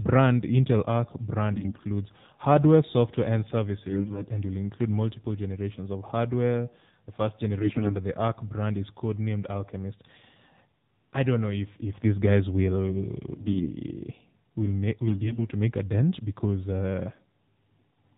brand Intel Arc brand includes hardware, software, and services that, and will include multiple generations of hardware. The first generation under the Arc brand is codenamed Alchemist. I don't know if if these guys will be will make will be able to make a dent because uh,